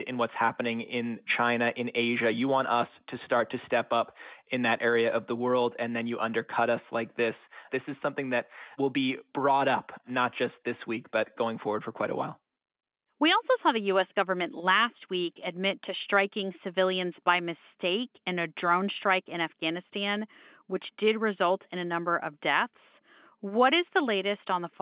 in what's happening in China, in Asia. You want us to start to step up in that area of the world. And then you undercut us like this. This is something that will be brought brought up, not just this week, but going forward for quite a while. We also saw the U.S. government last week admit to striking civilians by mistake in a drone strike in Afghanistan, which did result in a number of deaths. What is the latest on the